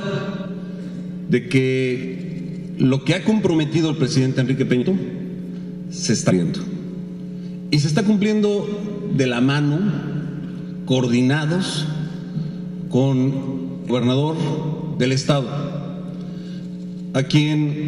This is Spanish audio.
de que lo que ha comprometido el presidente Enrique Peña Nieto se está cumpliendo. Y se está cumpliendo de la mano, coordinados con gobernador del estado, a quien